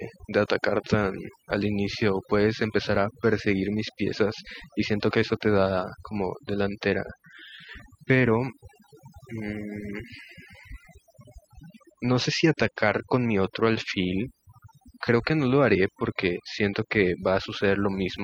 de atacar tan al inicio. Puedes empezar a perseguir mis piezas y siento que eso te da como delantera. Pero mm, no sé si atacar con mi otro alfil. Creo que no lo haré porque siento que va a suceder lo mismo,